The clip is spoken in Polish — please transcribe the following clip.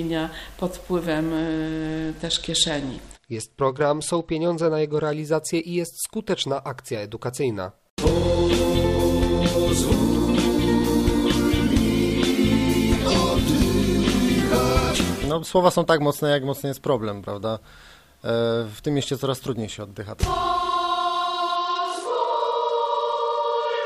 zmienia pod wpływem y, też kieszeni. Jest program, są pieniądze na jego realizację i jest skuteczna akcja edukacyjna. No, słowa są tak mocne, jak mocny jest problem, prawda? E, w tym mieście coraz trudniej się oddycha.